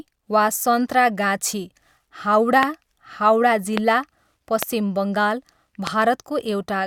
वा सन्त्रागाछी, हावडा, हावडा जिल्ला, पश्चिम बङ्गाल, भारतको एउटा